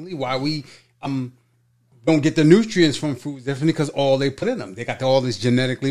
why we um, don't get the nutrients from foods differently because all they put in them. They got all these genetically